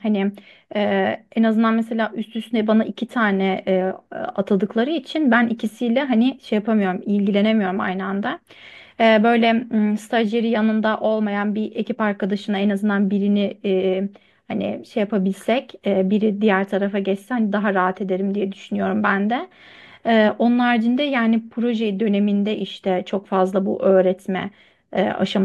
Hani e, en azından mesela üst üste bana iki tane e, atadıkları için ben ikisiyle hani şey yapamıyorum, ilgilenemiyorum aynı anda. E, böyle m, stajyeri yanında olmayan bir ekip arkadaşına en azından birini e, hani şey yapabilsek, e, biri diğer tarafa geçse hani daha rahat ederim diye düşünüyorum ben de. E, onun haricinde yani proje döneminde işte çok fazla bu öğretme e,